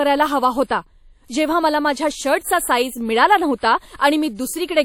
करायला हवा होता, जेव्हा मला माझ्या शर्टचा साईझ मिळाला नव्हता आणि मी दुसरीकडे